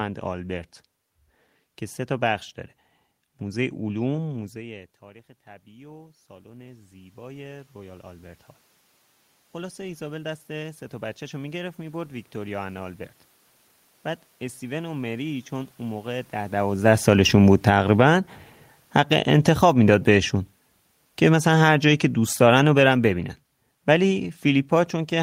اند آلبرت که سه تا بخش داره موزه علوم، موزه تاریخ طبیعی و سالن زیبای رویال آلبرت هال خلاصه ایزابل دست سه تا بچهشو میگرفت میبرد ویکتوریا اند آلبرت بعد استیون و مری چون اون موقع ده دوازده سالشون بود تقریبا حق انتخاب میداد بهشون که مثلا هر جایی که دوست دارن رو برن ببینن ولی فیلیپا چون که هنوز